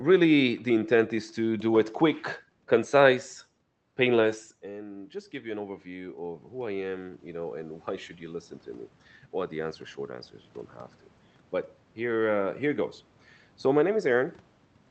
really, the intent is to do it quick, concise, painless and just give you an overview of who I am, you know, and why should you listen to me? Well, the answer, short answer is you don't have to. But here, uh, here goes. So my name is Aaron.